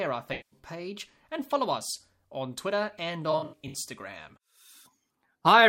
our Facebook page and follow us on Twitter and on Instagram. Hi,